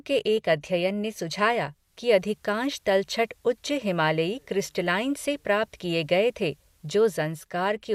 के एक अध्ययन ने सुझाया कि अधिकांश तलछट उच्च हिमालयी क्रिस्टलाइन से प्राप्त किए गए थे जो ज़ंस्कार के